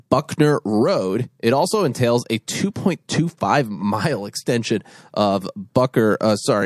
Buckner Road. It also entails a 2.25 mile extension of Bucker, uh, sorry,